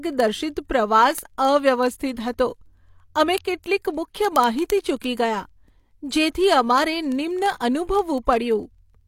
માર્ગદર્શિત પ્રવાસ અવ્યવસ્થિત હતો, અમે કેટલીક મુખ્ય માહિતી ચૂકી ગયાં, જેથી અમારે નિમ્ન અનુભવવું પડ્યું.